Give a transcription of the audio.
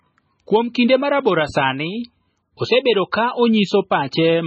kuom kinde marabora sani osebedo ka onyiso pache